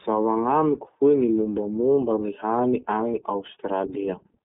Lazao agnamiko hoe gny mombamomba gny hany agny Aostralia?